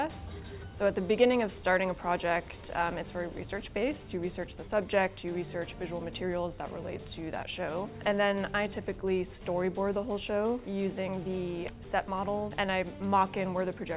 process. So at the beginning of starting a project, um, it's very research-based. You research the subject, you research visual materials that relate to that show. And then I typically storyboard the whole show using the set models, and I mock in where the